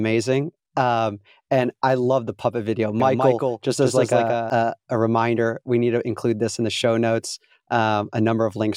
amazing. Um, and I love the puppet video. Michael, just as like a, a, a reminder, we need to include this in the show notes um, a number of links